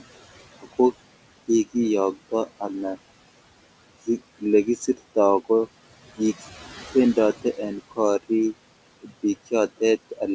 kikiyokto anan olekisirto ko kikipendote en korikbik chotet ala